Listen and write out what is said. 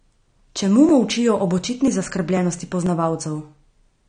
Čemu molčijo ob očitni zaskrbljenosti poznavalcev?